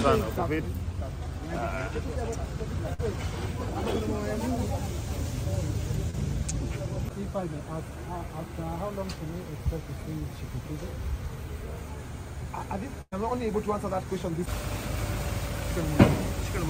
If I uh, how long can you expect to see Chikukuzo? I, I, I am not only able to answer that question. This